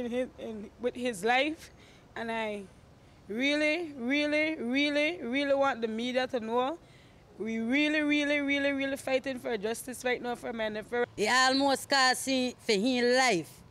in his in with his life and I really, really, really, really want the media to know we really, really, really, really fighting for justice right now for men. For he almost cost for his life.